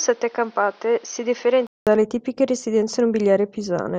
sette campate, si differenzia dalle tipiche residenze nobiliari pisane,